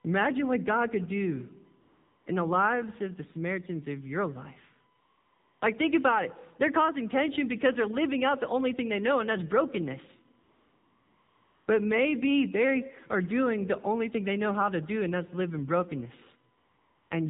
Imagine what God could do in the lives of the Samaritans of your life. Like, think about it. They're causing tension because they're living out the only thing they know, and that's brokenness. But maybe they are doing the only thing they know how to do, and that's live in brokenness. And